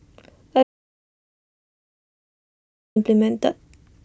I implemented